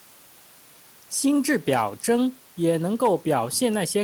心智表征也能够表现那些